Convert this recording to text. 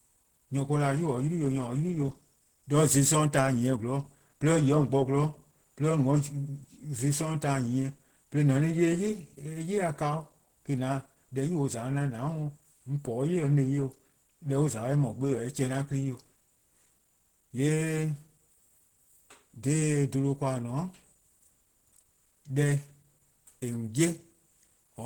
or-: 'da 'yu :daa or 'yli o', nyor :daa or 'yli 'o 'de zon+ 'sororn' taan nyieh 'zorn 'de or yi :on bor :gwloror' 'de or no 'o zon+ 'sororn' taan, nyieh 'de an 'ye eh 'yli-a ka, :yee' :on 'de deh nyor+ :daa on :za-a' 'an :dou'+ 'worn-a 'on 'bla-eh 'yli-eh zorn-dih 'on se-eh 'ye 'o deh on :za-a eh :mor 'sih 'o eh chehn-a 'kpa+ 'weh 'o. :yee' :dha 'bluhba ken :a :ne-a, deh :on 'ye-a,